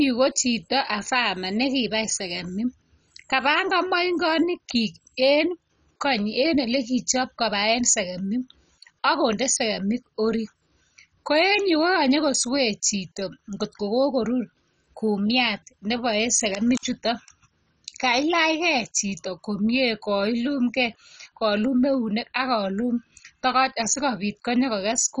Yu ko Chito afamer nekibai segemik kabangan maingonik en olekichob kobaten segemik akonde segemik orit Koen Yu kokanyongoswe Chito kotko kokorur kumiat Nebae segemik chuton kailagei Chito komie kolum gei kolum neunek akolum togoch asikobit Kose